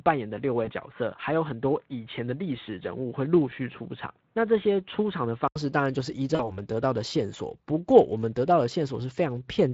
扮演的六位角色，还有很多以前的历史人物会陆续出场。那这些出场的方式，当然就是依照们得到的线索。不过，我们得到的线索是非常片